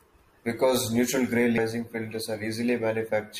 Because neutral-gray linear-polarizing filters are easily manufactured,